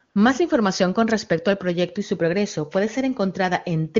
Más información con respecto al proyecto y su progreso puede ser encontrada en